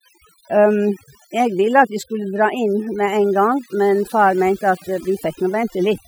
Jeg ville at vi skulle dra inn med en gang, men far meinte at vi fikk nå vente litt.